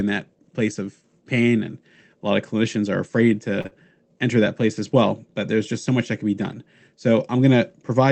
in that place of pain, and a lot of clinicians are afraid to enter that place as well. But there's just so much that can be done. So I'm going to provide